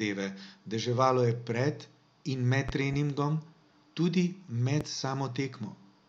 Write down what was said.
zadeve, deževalo je pred in med treningom, tudi med samo tekmo.